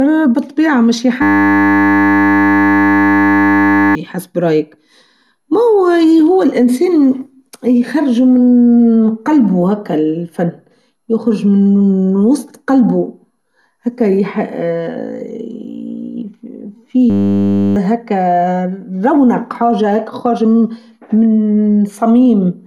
بطبيعة ما شي يحسن انتي حسب رأيك هو الإنسان يخرج من قلبه هاكه الفرد يخرج من وسط قلبه هاكه فيه هاكه ذونك خارج من صميم.